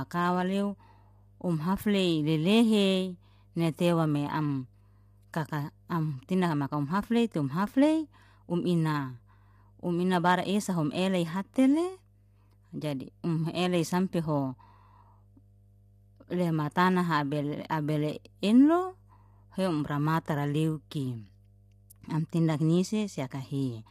bakalaweoy umhafley lelehe hafley um ina, um ina bara esa elehatene jadi um ele sampeho le matana habele abele enno he umra mata leiuki, am tindak nisi se yakahe